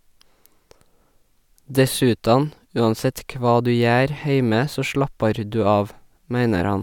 Dessutan, uansett kva du gjer heime så slappar du av , meiner han.